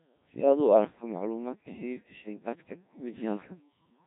Si aad u aragto macluumaadka xiriirka shaybaadhkan, guji halkan.